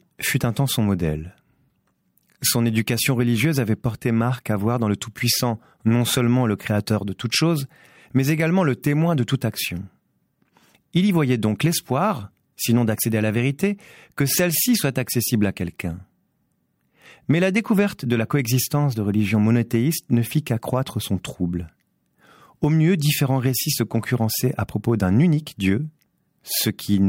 fut un temps son modèle. Son éducation religieuse avait porté Marc à voir dans le Tout-Puissant non seulement le Créateur de toutes choses, mais également le témoin de toute action. Il y voyait donc l'espoir, sinon d'accéder à la vérité, que celle-ci soit accessible à quelqu'un. Mais la découverte de la coexistence de religions monothéistes ne fit qu'accroître son trouble. Au mieux, différents récits se concurrençaient à propos d'un unique Dieu ce qui ne